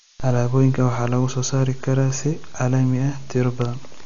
Alaabooyinka waxaa lagu soo rari karaa si caalami ah tiro badan.